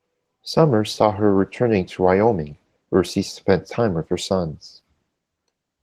Summers saw her returning to Wyoming, where she spent time with her sons.